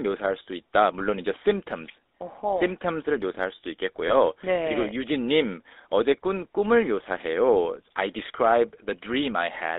묘사할 수도 있다. 물론 이제 symptoms. 어허. symptoms를 묘사할 수도 있겠고요. 네. 그리고 유진님 어제 꾼 꿈을 묘사해요. I describe the dream I had